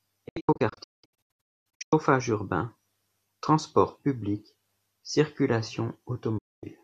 Ecoquartier, chauffage urbain, transports publics, circulation automobile...